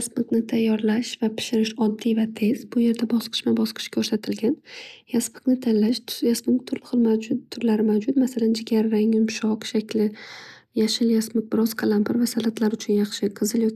Yasmiqni tayyorlash va pishirish judayam tez. Bu yerda yasmiqni tanlash, yasmiqni turli xil turlari mavjud. Masalan jigarrang yumshoq shakli, yashil yasmiq biroz qalampir va salatlar uchun judayam yaxshi. Qizil yoki